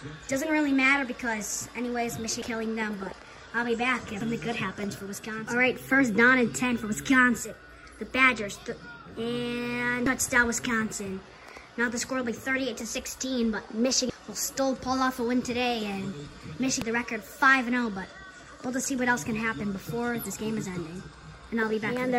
Doesn't really matter because anyways, Michigan's killing them, but I'll be back if something good happens for Wisconsin. All right, first down and 10 for Wisconsin. The Badgers th and touchdown Wisconsin. Now the score will be 38 to 16, but Michigan will still pull off a win today, and Michigan the record 5 0. But we'll just see what else can happen before this game is ending. And I'll be back. And they're